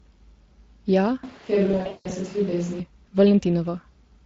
Ja, februar je mesec ljubezni, valentinovo.